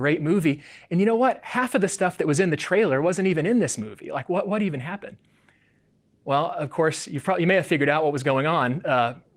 great movie. And you know what? Half of the stuff that was in the trailer wasn't even in this movie. Like, what, what even happened? Well, of course, you, probably, you may have figured out what was going on uh,